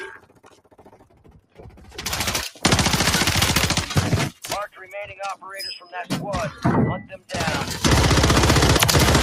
operators from that squad. Hunt them down.